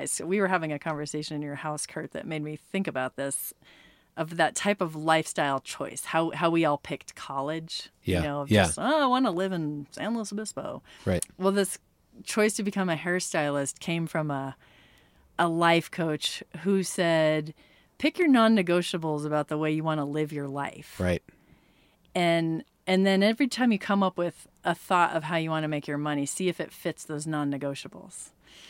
We were having a conversation in your house, Kurt, that made me think about this of that type of lifestyle choice. How how we all picked college. Yeah. You know, yeah. Just, oh, I want to live in San Luis Obispo. Right. Well, this choice to become a hairstylist came from a a life coach who said pick your non-negotiables about the way you want to live your life right and and then every time you come up with a thought of how you want to make your money see if it fits those non-negotiables